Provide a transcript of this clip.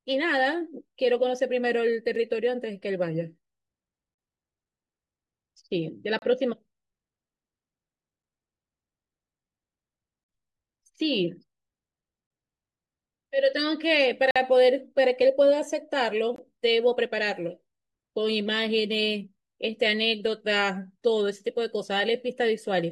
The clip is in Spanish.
y nada, quiero conocer primero el territorio antes que el vaya. Sí, de la próxima. Sí, pero tengo que, para poder, para que él pueda aceptarlo, debo prepararlo con imágenes, este, anécdotas, todo ese tipo de cosas, darle pistas visuales